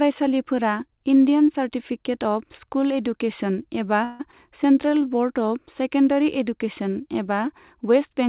फरायसालिफोरा Indian certificate of school education एबा central board of secondary education एबा west